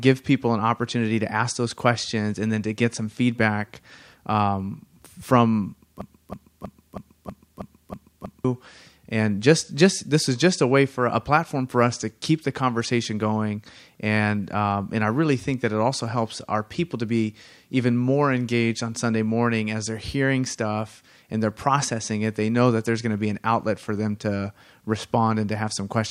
give people an opportunity to ask those questions and then to get some feedback um, from you and just just this is just a way for a platform for us to keep the conversation going and um, and I really think that it also helps our people to be even more engaged on Sunday morning as they're hearing stuff and they're processing it, they know that there's going to be an outlet for them to respond and to have some questions.